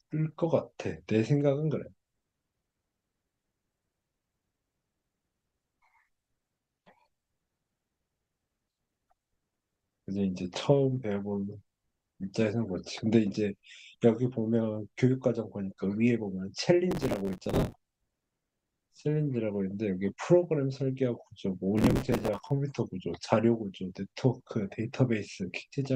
것 같아. 내 생각은 그래. 그래서 이제 처음 배워보는 입장에서는 그렇지. 근데 이제 여기 보면 교육과정 보니까 위에 보면 챌린지라고 있잖아. 셀린드라고 했는데 여기 프로그램 설계와 구조, 뭐 운영 체제와 컴퓨터 구조, 자료 구조, 네트워크, 데이터베이스, 기체적